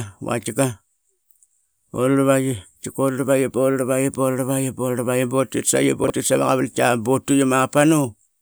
bakatkika urarlaviqi, tkikararlavaiqi burarlavaiqi, burarlavaiqi, burarlavaiqi butit saiqi butit sama qavallkia butuqi mapanau.